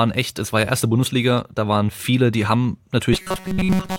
waren echt, es war ja erste Bundesliga, da waren viele, die haben natürlich Krafttraining gemacht, auch